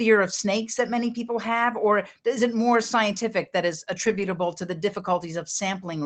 fear of snakes that many people have, or is it more scientific that is attributable to the difficulties of sampling